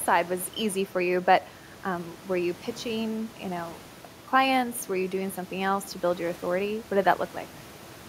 side was easy for you, but um, were you pitching? You know, clients? Were you doing something else to build your authority? What did that look like?